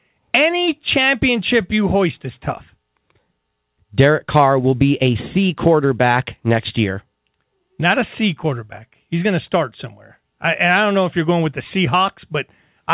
any championship you hoist is tough Derek Carr will be a C quarterback next year. Not a C quarterback. He's going to start somewhere. I, and I don't know if you're going with the Seahawks, but